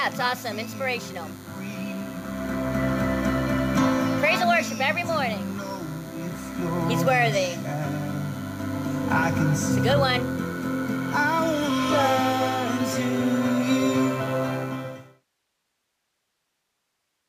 out, it's awesome, inspirational praise and worship every morning. He's worthy. It's a good one.